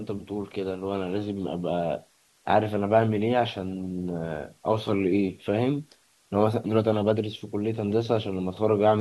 انت بتقول كده اللي هو انا لازم ابقى عارف انا بعمل ايه عشان آه، اوصل لايه فاهم ان هو مثلا دلوقتي انا بدرس في كليه هندسه عشان لما اتخرج اعمل